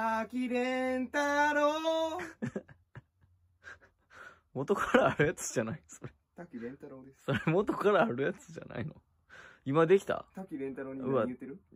滝蓮太郎。元からあるやつじゃないそれ。滝蓮太郎です。それ元からあるやつじゃないの今できた滝蓮太郎に何言ってる